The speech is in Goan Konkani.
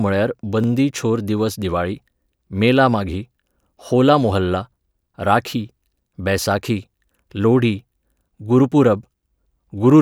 म्हळ्यार बंदी छोर दिवस दिवाळी, मेला माघी, होला मोहल्ला, राखी, बैसाखी, लोढी, गुरपूरब, गुरू